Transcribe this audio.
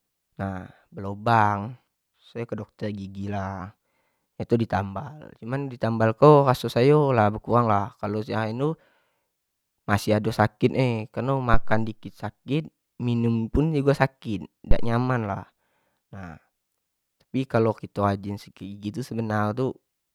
belubang, sayo ke okter gigi lah, sayo di tambal, sayo raso sayo di tambal raso sayo ado lah bekurang lah, kalo yang lain tu masih ado sakit e, akreno lah di makansaki minum pun sakit, dak nyaman lah, tapi kalu kito ajin raso sakit gigi tu